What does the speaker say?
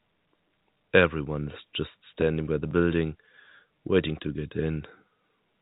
Everyone is just standing by the building, waiting to get in.